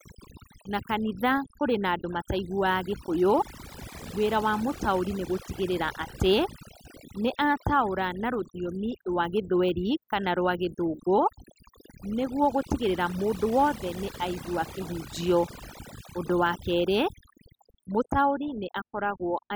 na kanitha kũrĩ andũ mataigũaga gikũyũ, wĩra wa mutaũri nĩ gũtigĩrĩra atĩ nĩ ataũra na rũthiomi rwa gĩthweri kana rwa gĩthũngũ, nĩguo gũtigĩrĩra mũndũ wothe nĩ aĩgũa kĩhũnjio. Ũndũ wa kerĩ, mũtaũri nĩ akoragwo